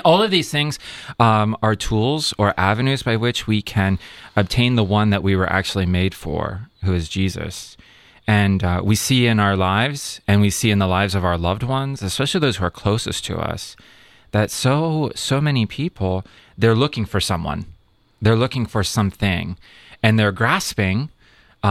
all of these things um, are tools or avenues by which we can obtain the one that we were actually made for, who is Jesus. And uh, we see in our lives and we see in the lives of our loved ones, especially those who are closest to us, that so, so many people, they're looking for someone, they're looking for something, and they're grasping.